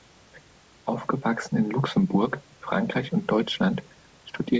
Aufgewachsen in Luxemburg, Frankreich und Deutschland, studierte